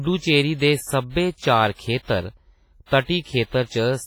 पुडुचेरी दे सब्भै चार खेतर तटी खेतर च